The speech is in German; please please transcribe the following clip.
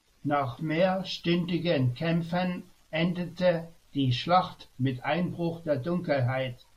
Nach mehrstündigen Kämpfen endete die Schlacht mit Einbruch der Dunkelheit.